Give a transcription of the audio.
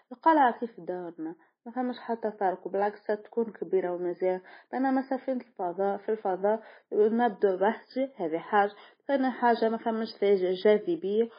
القلعه كيف دارنا، ما ثمش حتى فرق وبالعكس تتكون كبيره ومزيانه، بينما سفينة الفضاء في الفضاء نبدا وحدي هاذي حاجه، ثاني حاجه ما ثماش ذا- جاذبيه